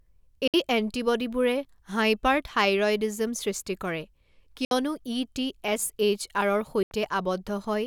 এই এণ্টিবডীবোৰে হাইপাৰথাইৰয়ডিজম সৃষ্টি কৰে কিয়নো ই টি এছ এইচ আৰৰ সৈতে আবদ্ধ হয়